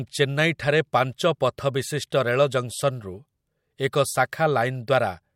ଚେନ୍ନାଇଠାରେ ପାଞ୍ଚ ପଥବିଶିଷ୍ଟ ରେଳ ଜଙ୍କ୍‍ସନ୍‍ରୁ ଏକ ଶାଖା ଲାଇନ୍ ଦ୍ଵାରା